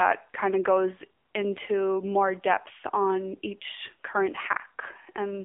that kind of goes into more depth on each current hack and